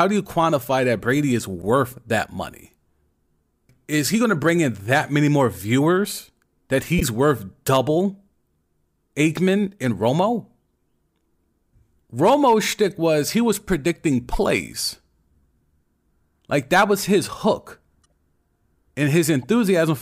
do you quantify that Brady is worth that money? Is he going to bring in that many more viewers that he's worth double Aikman and Romo? Romo's shtick was he was predicting plays. Like that was his hook and his enthusiasm for